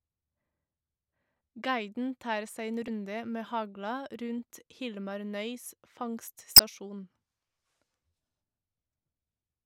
Guiden tar seg en runde med hagla rundt Hilmar Nøis' fangststasjon.